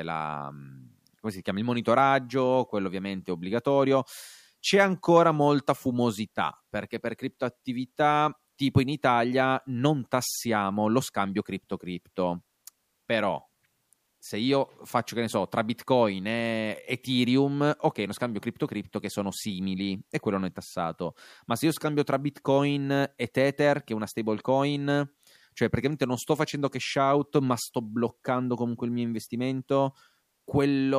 la, mm, come si chiama, il monitoraggio, quello ovviamente obbligatorio. C'è ancora molta fumosità, perché per criptoattività, tipo in Italia, non tassiamo lo scambio cripto-cripto, però se io faccio, che ne so, tra Bitcoin e Ethereum, ok, uno scambio cripto-cripto che sono simili e quello non è tassato. Ma se io scambio tra Bitcoin e Tether, che è una stablecoin, cioè praticamente non sto facendo cash out, ma sto bloccando comunque il mio investimento, quello